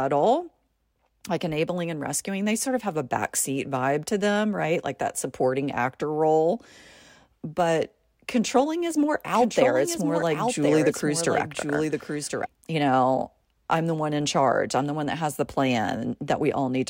subtle. Like enabling and rescuing, they sort of have a backseat vibe to them, right? Like that supporting actor role. But controlling is more out there. It's more like Julie, the cruise director. You know, I'm the one in charge. I'm the one that has the plan that we all need